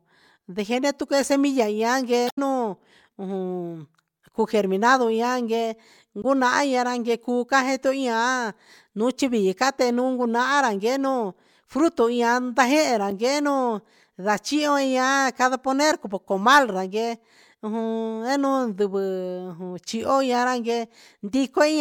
ndehe jene tu semilla yian guee nuun ujun germinado ian guee iaranguee cuu cati jian un chivi case nuun cunahan ra gueno frutu ian pajehe ra gueno gachio ai para poner comal ranguee ujun ne nuunndivɨ jun chi olla ranguee ndico